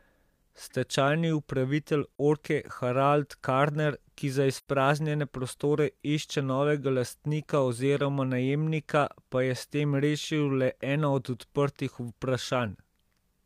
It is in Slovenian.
Stečajni upravitelj Orke Harald Karner, ki za izpraznjene prostore išče novega lastnika oziroma najemnika, pa je s tem rešil le eno od odprtih vprašanj.